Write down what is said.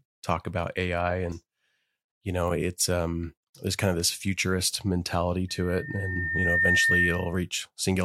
talk about AI, and you know, it's um, there's kind of this futurist mentality to it and you know eventually it'll reach